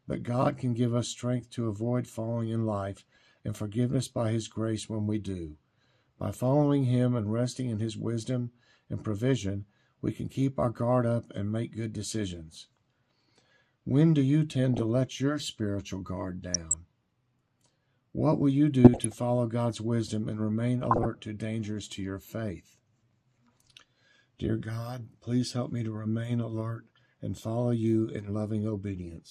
But God can give us strength to avoid falling in life and forgiveness by His grace when we do. By following Him and resting in His wisdom and provision, we can keep our guard up and make good decisions. When do you tend to let your spiritual guard down? What will you do to follow God's wisdom and remain alert to dangers to your faith? Dear God, please help me to remain alert and follow you in loving obedience.